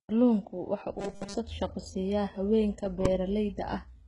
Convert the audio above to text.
Kalluunku waxa uu fursado shaqo siiya haweenka beeralayda ah.